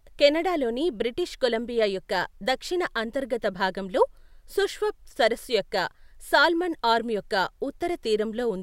కెనడాలోని British Columbia యొక్క దక్షిణ అంతర్గత భాగంలో, షుస్వప్ సరస్సు యొక్క సాల్మన్ ఆర్మ్ యొక్క ఉత్తర తీరంలో